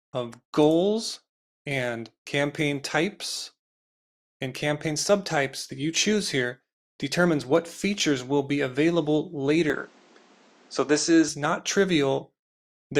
of goals and campaign types and campaign subtypes that you choose here determines what features will be available later. So this is not trivial.